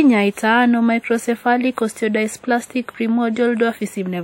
kinyaaytano microcephalic osteodysplastic primordial dwarfism nebo